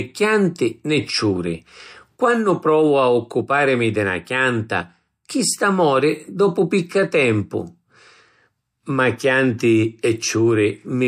chianti né ciuri. Quannu provu a occuparimi di na chianta, chista mori dopu picca tempu. Ma chianti e ciuri mi